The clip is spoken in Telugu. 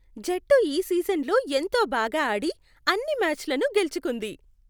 జట్టు ఈ సీజన్లో ఎంతో బాగా ఆడి, అన్ని మ్యాచ్లను గెలుచుకుంది.